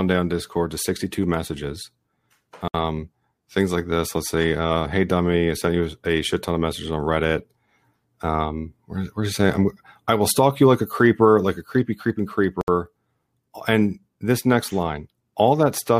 day on Discord to 62 messages. Um, things like this. Let's say, uh, hey, dummy, I sent you a shit ton of messages on Reddit. Um, where, where's it saying I'm, I will stalk you like a creeper, like a creepy, creeping creeper. And this next line all that stuff